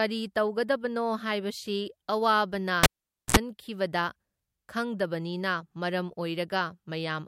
ꯀꯔꯤꯇꯧꯒꯗꯕꯅꯣ ꯍꯥꯏꯕꯁꯤ ꯑꯋꯥꯕꯅ ꯍꯦꯟꯃꯟꯈꯤꯕꯗ ꯈꯪꯗꯕꯅꯤꯅ ꯃꯔꯝ ꯑꯣꯏꯔꯒ ꯃꯌꯥꯝ